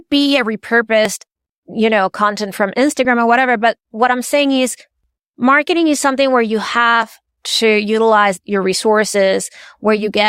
be a repurposed, you know, content from Instagram or whatever. But what I'm saying is marketing is something where you have to utilize your resources where you get